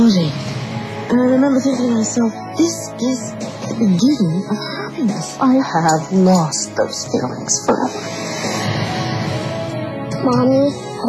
And I remember thinking to myself, this is the beginning of happiness. I have lost those feelings forever. Mommy, I